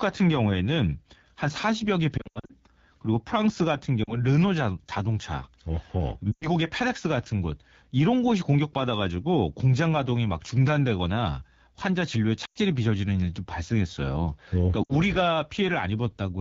같은 경우에는 한 40여 개 병원 그리고 프랑스 같은 경우는 르노 자동차, 어허. 미국의 페덱스 같은 곳 이런 곳이 공격받아가지고 공장 가동이 막 중단되거나 환자 진료에 차질이 빚어지는 일도 발생했어요. 어. 그러니까 우리가 피해를 안 입었다고